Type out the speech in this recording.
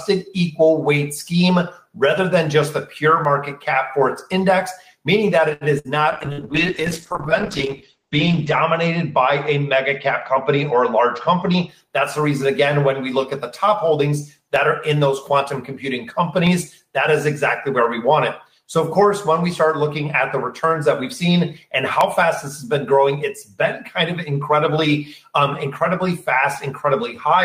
equal weight scheme rather than just the pure market cap for its index meaning that it is not and it is preventing being dominated by a mega cap company or a large company. That's the reason, again, when we look at the top holdings that are in those quantum computing companies, that is exactly where we want it. So, of course, when we start looking at the returns that we've seen and how fast this has been growing, it's been kind of incredibly, um, incredibly fast, incredibly high.